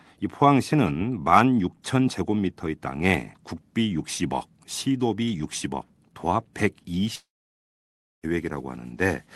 이 포항시는 1 6 0제곱미터의 땅에 국비 60억, 시도비 60억, 도합 120억 계획이라고 하는데